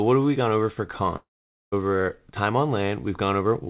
what have we gone over for cons? over time on land, we've gone over